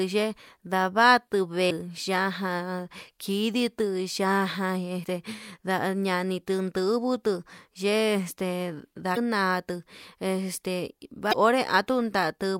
ye'e, ndavatuu vetuu yajan kidii tuu yajan este ndañani tundubutu ye'e este dakan ndatu este onré vajuu nandubu